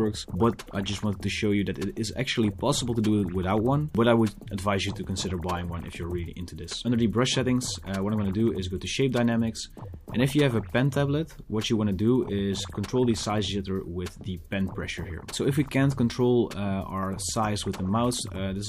artworks, but I just wanted to show you that it is actually possible to do it without one, but I would advise you to consider buying one if you're really into this. Under the brush settings, uh, what I'm going to do is go to shape dynamics, and if you have a pen tablet, what you want to do is control the size jitter with the pen pressure here. So if we can't control uh, our size with the mouse, uh, this